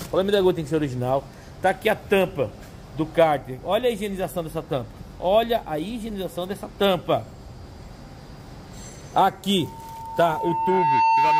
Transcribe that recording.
rolamento de agulha tem que ser original. Tá aqui a tampa do cárter. Olha a higienização dessa tampa. Olha a higienização dessa tampa. Aqui tá o tubo que vai na